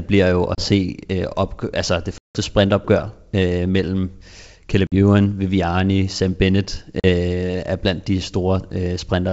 bliver jo at se øh, op, altså det første sprintopgør øh, mellem Caleb Ewan, Viviani, Sam Bennett øh, er blandt de store øh, sprinter,